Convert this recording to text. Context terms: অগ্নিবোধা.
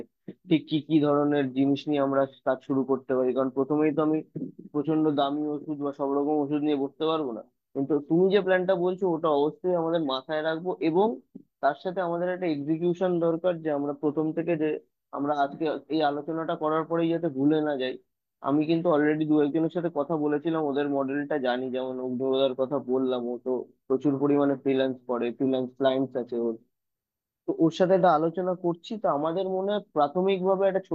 ঠিক কি কি ধরনের জিনিস নিয়ে আমরা কাজ শুরু করতে পারি কারণ প্রথমেই তো আমি প্রচন্ড দামি ওষুধ বা সব রকম ওষুধ নিয়ে বসতে পারবো না কিন্তু তুমি যে প্ল্যানটা বলছো ওটা অবশ্যই আমাদের মাথায় রাখবো এবং তার সাথে আমাদের একটা এক্সিকিউশন দরকার যে আমরা প্রথম থেকে যে আমরা আজকে এই আলোচনাটা করার পরেই যাতে ভুলে না যাই আমি কিন্তু অলরেডি দু একজনের সাথে কথা বলেছিলাম ওদের মডেলটা জানি যেমন অগ্নিদার কথা বললাম ও তো প্রচুর পরিমাণে ফ্রিল্যান্স করে ফ্রিল্যান্স ক্লায়েন্টস আছে ওর তো ওর সাথে একটা আলোচনা করছি তো আমাদের মনে হয় প্রাথমিকভাবে একটা